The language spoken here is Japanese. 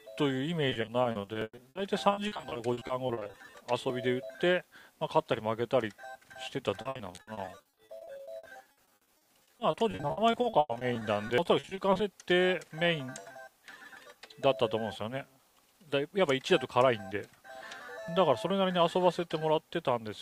というイメージはないので大体3時間から5時間ぐらい遊びで打って、まあ、勝ったり負けたりしてた台なのかなまあ当時7枚交換はメインなんでおそらく中間設定メインだったと思うんですよねだやっぱ1だと辛いんでだからそれなりに遊ばせてもらってたんです